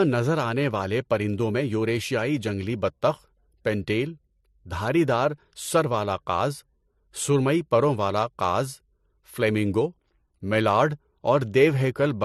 نظر آنے والے پرندوں میں یوریشیائی جنگلی بطخ، پنٹیل، دھاری دار سر والا قاز، سرمئی پروں والا قاز، فلیمنگو، میلارڈ اور دیوہیکل